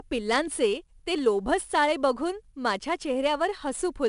पिल्लांचे ते लोभस चाळे बघून माझ्या चेहऱ्यावर हसू